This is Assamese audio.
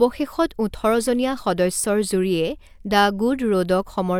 অৱশেষত ওঠৰজনীয়া সদস্যৰ জুৰীয়ে 'দ্য গুড ৰোড'ক